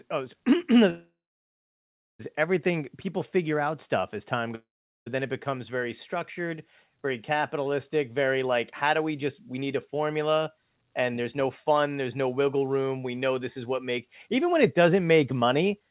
oh, I was, I was everything people figure out stuff as time then it becomes very structured, very capitalistic, very like, how do we just, we need a formula and there's no fun, there's no wiggle room. We know this is what make, even when it doesn't make money,